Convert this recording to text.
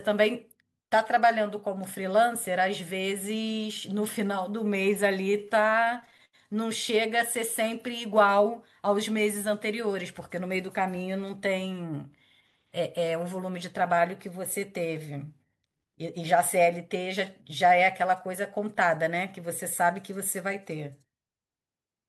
também está trabalhando como freelancer, às vezes no final do mês ali tá. Não chega a ser sempre igual aos meses anteriores, porque no meio do caminho não tem é, é, o volume de trabalho que você teve. E, e já CLT já, já é aquela coisa contada, né? Que você sabe que você vai ter.